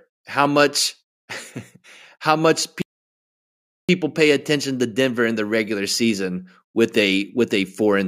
how much how much people pay attention to Denver in the regular season with a with a foreign